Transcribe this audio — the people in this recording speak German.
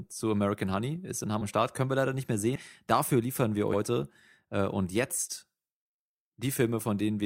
zu American Honey ist in Hamburg am Start. Können wir leider nicht mehr sehen. Dafür liefern wir euch heute äh, und jetzt die Filme, von denen